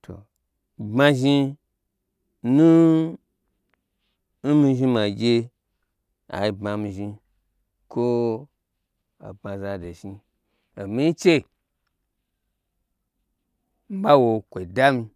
to bma zhni nu nmi zhni ma gye ai bmami zhni kwo abmaza do zhni omii che mi ɓa wo kwoi dami